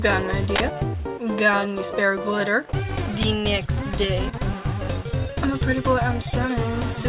got an idea. Got any spare glitter? The next day. I'm a pretty boy, I'm stunning. Super